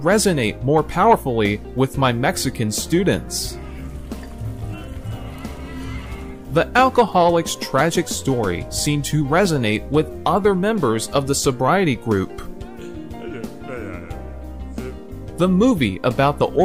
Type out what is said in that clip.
resonate more powerfully with my Mexican students the alcoholic's tragic story seemed to resonate with other members of the sobriety group. The movie about the